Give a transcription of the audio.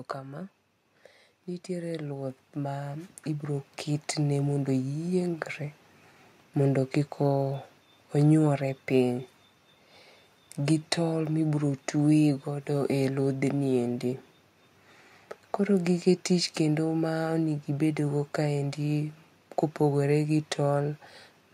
kama, nitiere luth ma ibiro ketne mondo oyiengre mondo kik onywore piny. Gitol mibiro tweye godo e ludhniendi. Koro gige tich kendo ma onego ibedgo kaendi ko opogore gi tol,